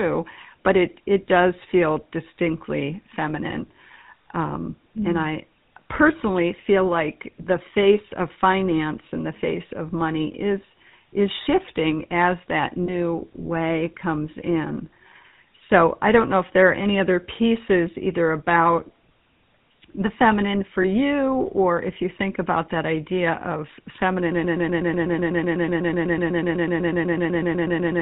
but it it does feel distinctly feminine um, mm-hmm. and mm. i personally feel like the face of finance and the face of money is is shifting as that new way comes in. So I don't know if there are any other pieces either about the feminine for you or if you think about that idea of feminine